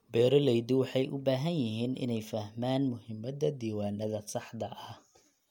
Beeraleydu waxay u baahan yihiin inay fahmaan muhiimadda diiwaannada saxda ah.